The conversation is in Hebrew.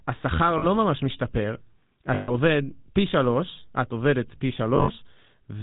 השכר לא ממש משתפר, עובד פי שלוש, את עובדת פי שלוש,